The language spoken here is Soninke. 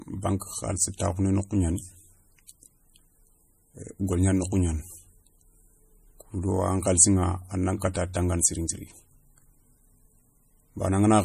bank khalissi takhoundi nokhougnani, golgna nokhou gnani kou do an khalsiηa a nan katta tangana siri nthiri. bawoni angana